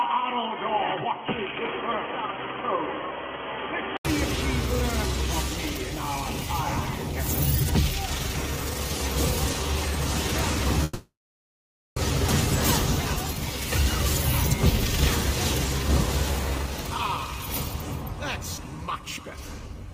Areldur watches the first code. Let's see if she learns from me in our time together. better.